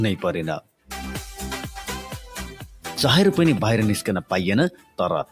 परेन चाहेर पनि बाहिर निस्कन पाइएन तर